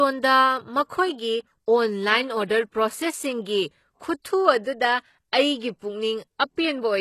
ꯃꯈꯣꯏꯒꯤ online order ꯄ꯭ꯔꯣꯁꯦꯁꯤꯡꯒꯤ ꯈꯨꯊꯨ ꯑꯗꯨꯗ ꯑꯩꯒꯤ ꯄꯨꯛꯅꯤꯡ ꯑꯄꯦꯟꯕ